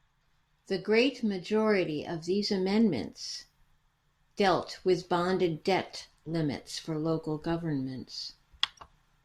The great majority of these amendments dealt with bonded debt limits for local governments.